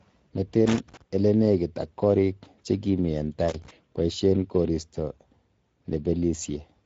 Meten ele nekit ak goriik chekimi en tai, boishen koriisto nebelisie.